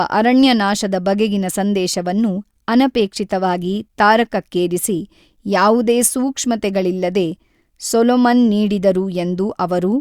ಅರಣ್ಯನಾಶದ ಬಗೆಗಿನ ಸಂದೇಶವನ್ನು, ಅನಪೇಕ್ಷಿತವಾಗಿ ತಾರಕಕ್ಕೇರಿಸಿ, ಯಾವುದೇ ಸೂಕ್ಷ್ಮತೆಗಳಿಲ್ಲದೆ, ಸೊಲೊಮನ್ ನೀಡಿದರು ಎಂದು ಅವರು